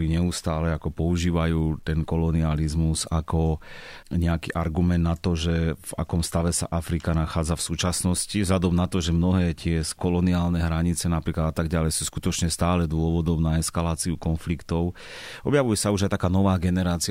neustále ako používajú ten kolonializmus ako nejaký argument na to, že v akom stave sa Afrika nachádza v súčasnosti, vzhľadom na to, že mnohé tie koloniálne hranice napríklad a tak ďalej sú skutočne stále dôvodom na eskaláciu konfliktov. Objavuje sa už aj taká nová generácia